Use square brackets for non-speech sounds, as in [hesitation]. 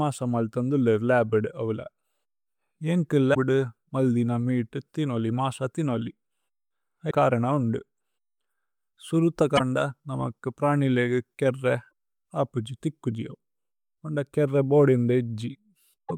മാസ മല്തന്ദു ലേര് ലബ്ദ് അവ്ല ജേന്ഗ്കു ലബ്ദ്। മല്ദി ന മീതു ഥിനോലി മാസ ഥിനോലി കരന ഉന്ദു സുരുഥ പന്ദ നമക് പ്രാനിലേഗേ। [hesitation] കേര്രേ അപുജി തിക്കുജിഓ ഓന്ദ കേര്രേ ബോദി। ന്ദേജ്ജി ഭോക